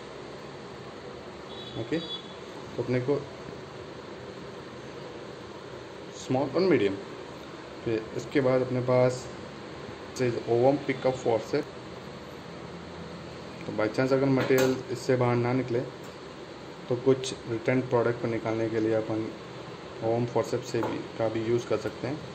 sharp okay तो अपने को स्मॉल और मीडियम फिर इसके बाद अपने पास इज ओवम पिकअप फॉरसेप्स तो बाई चांस अगर मटेरियल इससे बाहर ना निकले तो कुछ रिटर्न प्रोडक्ट को निकालने के लिए अपन ओवम फॉरसेप से भी का भी यूज़ कर सकते हैं